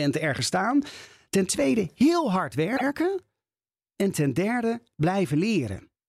ergens staan. Ten tweede, heel hard werken. En ten derde, blijven leren.